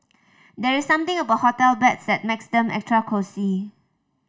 there's something about hotel beds that makes them extra cosy